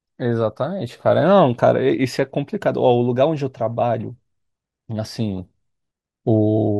exatamente, cara. Não, cara, i- isso é complicado. Ó, o lugar onde eu trabalho, assim, o...